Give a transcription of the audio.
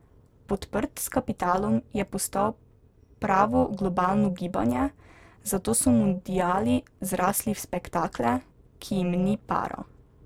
Podprt s kapitalom je postal pravo globalno gibanje, zato so mundiali zrasli v spektakle, ki jim ni para.